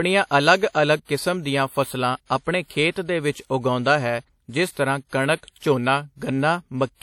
ਆਪਣੀਆਂ ਅਲੱਗ ਅਲੱਗ ਕਿਸਮ ਦੀਆਂ ਫ਼ਸਲਾਂ ਆਪਣੇ ਖੇਤ ਦੇ ਵਿੱਚ ਉਗਾਉਂਦਾ ਹੈ ਜਿਸ ਤਰ੍ਹਾਂ ਕਣਕ ਝੋਨਾ ਗੰਨਾ ਮੱਕੀ।